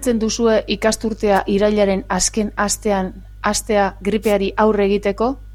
duzue ikasturtea irailaren azken astean hastea gripeari aurre egiteko?